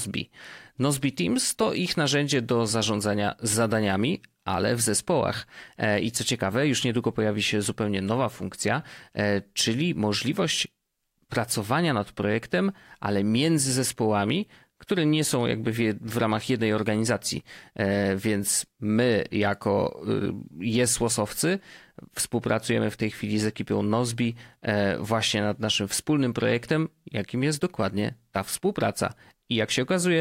Nozbi. Nozbi Teams to ich narzędzie do zarządzania zadaniami, ale w zespołach. E, I co ciekawe, już niedługo pojawi się zupełnie nowa funkcja, e, czyli możliwość pracowania nad projektem, ale między zespołami, które nie są jakby w, w, ramach jednej organizacji. E, więc my, jako y, jesłosowcy, Współpracujemy w tej chwili z ekipą Nozbi e, właśnie nad naszym wspólnym projektem, jakim jest dokładnie ta współpraca. I jak się okazuje,